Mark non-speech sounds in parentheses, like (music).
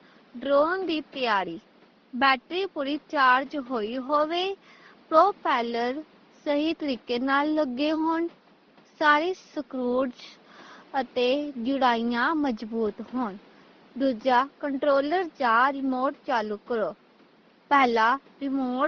ڈرون دی تیاری، بیٹری پوری چارج ہو جائے، پروپیلر صحیح طریقے نال لگے ہون، سارے سکرو (hesitation) تے جوڑائیاں مضبوط ہون۔ کنٹرولر چارج، ریموٹ آن کرو۔ بیٹری